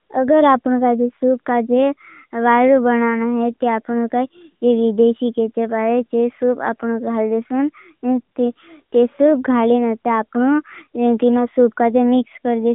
अगर आपनों कावरी सुप का जे वारु बनाना है। ति आपनों काव़ि ये वीदेशी के चेप हावे। जै सुप आपनों घळ देश। जै सुप घालीन अते दे तीनो सुप का जे मिक्स कर